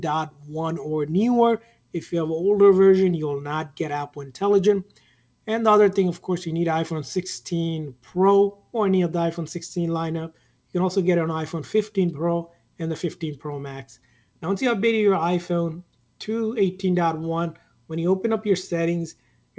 18.1 or newer. If you have an older version, you'll not get Apple Intelligent. And the other thing, of course, you need iPhone 16 Pro or any of the iPhone 16 lineup. You can also get an iPhone 15 Pro and the 15 Pro Max. Now, once you updated your iPhone to 18.1, when you open up your settings, you're